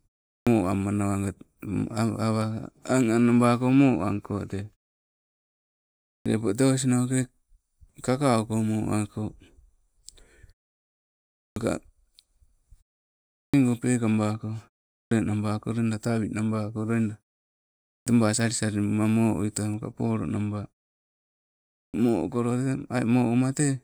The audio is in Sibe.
mo amanawa, awa an an nabako tee moo anko tee, lepo te osinoke kakauko moako maka, teigo pekabako, kokolenabakoloida tawi nabakoiloida, teba sali salimbuma moo uitoai makaa polo nabaa. Teng moo ukolo tee, aii mo uma tee,